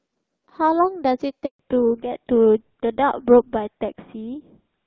how long does it to get to Dedap by taxi